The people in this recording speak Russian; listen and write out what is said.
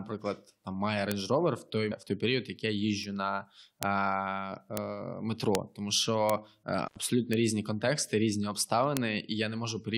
наприклад, там має Range Rover в той в той період, як я їжджу на а, а, е, метро, тому що а, е, абсолютно різні контексти, різні обставини, і я не можу